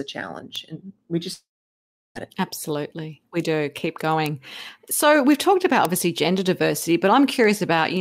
a challenge and we just at it absolutely we do keep going so we've talked about obviously gender diversity but i'm curious about you